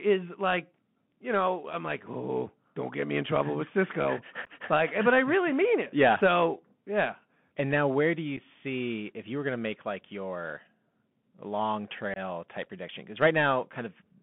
is like, you know, I'm like, oh, don't get me in trouble with Cisco. like, but I really mean it. Yeah. So yeah. And now, where do you see if you were going to make like your long trail type prediction? Because right now, kind of